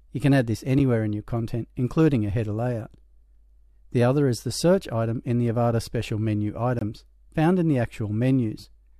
you can add this anywhere in your content, including a header layout. The other is the search item in the Avada special menu items, found in the actual menus.